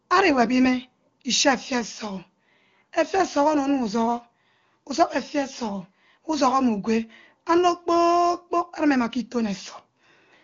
ari weby meh ishi effia esogi, usohor mme igwe anor kpor- kpork areme ma ke ethon